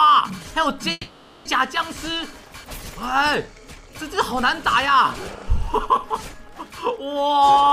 哇！还有坚甲僵尸，哎，这只好难打呀！哇，